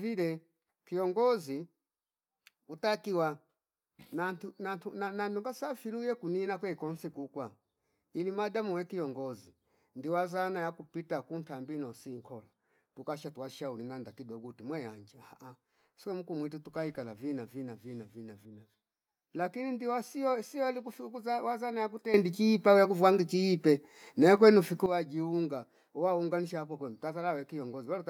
vile kiongozi utakiwa nantu- nantu na- nanunga safiruye kunina kwekosni kuukwa ili mada uwe kiongzoi ndiwa zana yakupita ku ntambino si nkola tukasha tuwashauri nanda kidogo ti mweyanji ahh sio mkumwitu tukaila vina- vina- vina- vinavi lakini ndi wasiyo siyo ali kufukuza waza naya kutendi kiipa yakuvwangi chipe naya kwenu fiku wajiunga uwa unganisha apo kwenu tazala awe kiongozi we